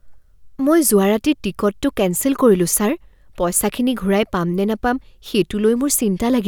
মই যোৱা ৰাতি টিকটটো কেঞ্চেল কৰিলোঁ, ছাৰ। পইচাখিনি ঘূৰাই পাম নে নাপাম সেইটো লৈ মোৰ চিন্তা